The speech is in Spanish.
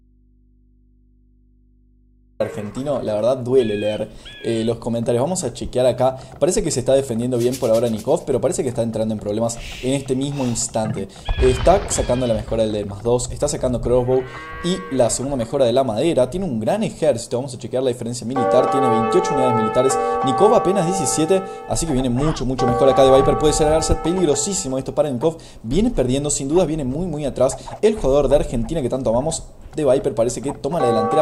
argentino, la verdad duele leer eh, los comentarios. Vamos a chequear acá. Parece que se está defendiendo bien por ahora Nikov, pero parece que está entrando en problemas en este mismo instante. Está sacando la mejora del de 2, está sacando crossbow y la segunda mejora de la madera. Tiene un gran ejército, vamos a chequear la diferencia militar. Tiene 28 unidades militares, Nikov apenas 17, así que viene mucho, mucho mejor acá de Viper. Puede ser peligrosísimo esto para Nikov. Viene perdiendo, sin duda viene muy, muy atrás el jugador de Argentina que tanto amamos de Viper parece que toma la delantera